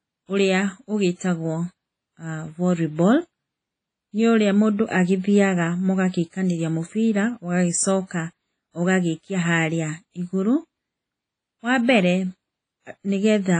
ũrĩa ũgĩtagwo ah volleyball nĩ ũrĩa mũndũ athiaga mũgagĩikanĩria mũbira ũgagĩcoka ũgaikia harĩa igũrũ. Wa mbere, nĩgetha